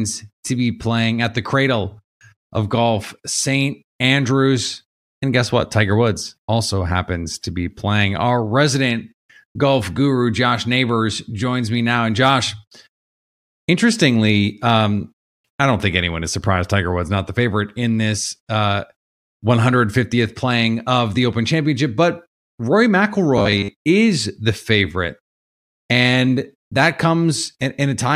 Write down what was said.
to be playing at the cradle of golf, St. Andrews. And guess what? Tiger Woods also happens to be playing. Our resident golf guru, Josh Neighbors, joins me now. And Josh, interestingly, um, I don't think anyone is surprised Tiger Woods not the favorite in this uh, 150th playing of the Open Championship, but Rory McIlroy is the favorite and that comes in, a time